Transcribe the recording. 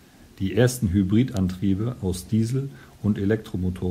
Die ersten Hybridantriebe aus Diesel- und Elektromotor